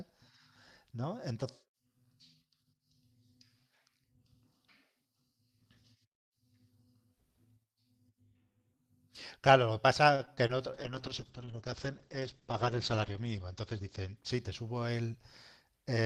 ¿No? entonces. Claro, lo que pasa que en, otro- en otros sectores lo que hacen es pagar el salario mínimo. Entonces dicen, sí, te subo el, eh,